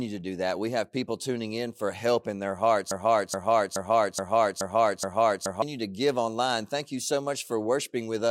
to do that we have people tuning in for help in their hearts continue to give online thank you so much for worshiping with